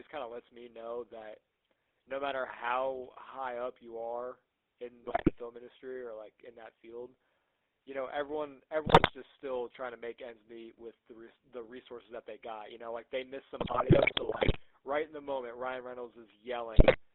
just kind of lets me know that no matter how high up you are in like the film industry or like in that field, you know everyone everyone's just still trying to make ends meet with the res- the resources that they got. You know, like they missed some audio, so like right in the moment, Ryan Reynolds is yelling